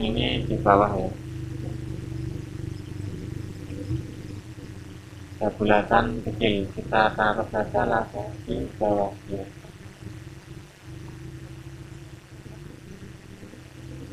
ini di bawah ya ada bulatan kecil kita taruh saja langsung di bawah dia